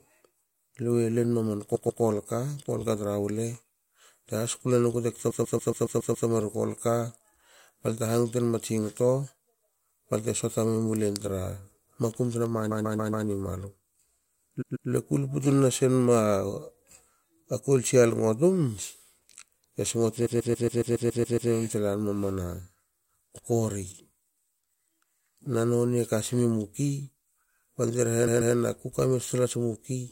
lue luenma man kolka tra wele bte haskul enuku te kto meru kolka balte hangtenma tsi ngto bte suata memulen tra makum tna mani malu. Le kulpu tun nasinma koltsi a longo tum. bte singoti nenum tela wonma kori. Na noni e kasimi u muki bante rehena kukami ats tol ats muki